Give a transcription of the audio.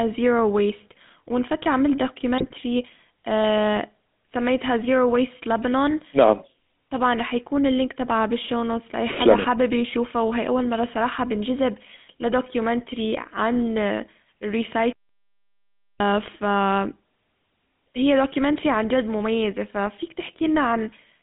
زيرو ويست ومن فتره عملت دوكيومنتري أه سميتها زيرو ويست لبنان نعم طبعا رح يكون اللينك تبعها بالشو نوتس لاي حدا حابب يشوفها وهي اول مره صراحه بنجذب لدوكيومنتري عن الريسايكلينج آه، ف هي دوكيومنتري عن جد مميزه ففيك تحكي لنا عن